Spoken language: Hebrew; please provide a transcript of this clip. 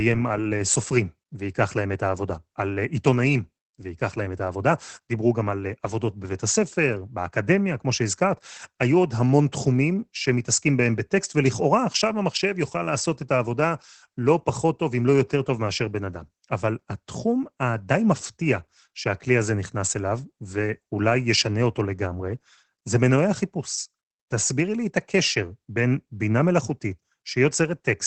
על אה, סופרים וייקח להם את העבודה, על אה, עיתונאים וייקח להם את העבודה. דיברו גם על אה, עבודות בבית הספר, באקדמיה, כמו שהזכרת. היו עוד המון תחומים שמתעסקים בהם בטקסט, ולכאורה עכשיו המחשב יוכל לעשות את העבודה לא פחות טוב, אם לא יותר טוב מאשר בן אדם. אבל התחום הדי מפתיע שהכלי הזה נכנס אליו, ואולי ישנה אותו לגמרי, זה מנועי החיפוש. תסבירי לי את הקשר בין בינה מלאכותית שיוצרת